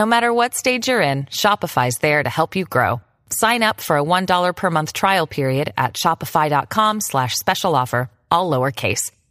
matter what stage you're in, Shopify's there to help you grow. Sign up for a $1 per month trial period at shopify.com slash special offer, all lowercase.